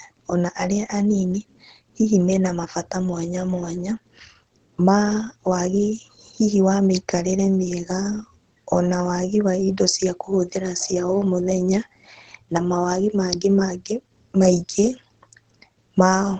ona arĩa anini, hihi mena mabata mwanya mwanya ma wagi hihi wa mĩikarĩre mĩega ona wagi wa indo cia kũhũthĩra cia o mũthenya na mawagi mangĩ mangĩ maingĩ ma